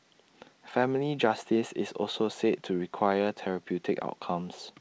family justice is also said to require therapeutic outcomes